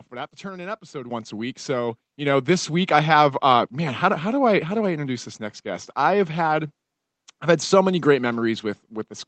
but I have to turn in an episode once a week. So, you know, this week I have uh man, how do, how do I how do I introduce this next guest? I have had I've had so many great memories with with this